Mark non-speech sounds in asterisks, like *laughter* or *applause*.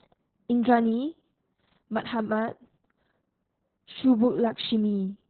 *noise* Indranee Mahatma Subbulakshmi